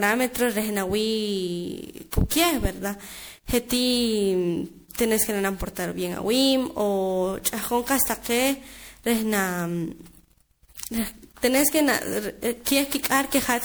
parámetros reh nawii' ku'yeh verdad je'tii tenés e na'nam portar bien awiib' o ch'ahqon qa'sa taqee' reh naa reh tenés ke naa keh kik'ar ke hat